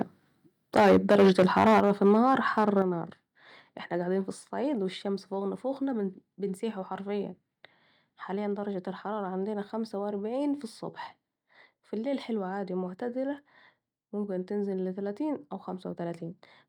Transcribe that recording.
؟ طيب درجة الحرارة في النهاية حر نار ، إحنا قاعدين في الصعيد الشمس فوق نافوخنا بنسيحوا حرفياً، حالياً درجة الحرارة عندينا خمسه و اربيعين في الصبح في الليل حلوه عادي معتدله ممكن تنزل ل 30 ..35 ،